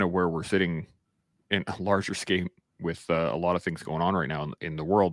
of where we're sitting in a larger scale with uh, a lot of things going on right now in, in the world.